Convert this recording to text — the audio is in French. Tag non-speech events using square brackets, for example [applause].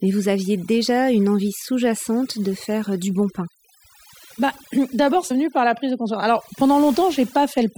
mais vous aviez déjà une envie sous-jacente de faire du bon pain. Bah, [clears throat] d'abord, c'est venu par la prise de conscience. Alors, pendant longtemps, j'ai pas fait le